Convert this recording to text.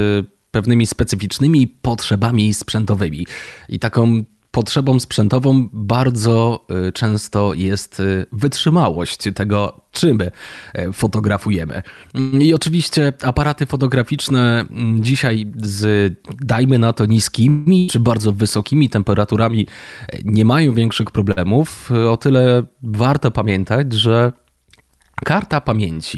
pewnymi specyficznymi potrzebami sprzętowymi. I taką potrzebą sprzętową bardzo y, często jest y, wytrzymałość tego, czym y, fotografujemy. I oczywiście aparaty fotograficzne mm, dzisiaj z, dajmy na to, niskimi czy bardzo wysokimi temperaturami nie mają większych problemów. O tyle warto pamiętać, że karta pamięci,